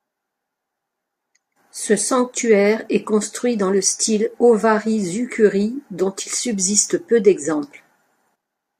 Ce sanctuaire est construit dans le style owari-zukuri dont il subsiste peu d'exemples.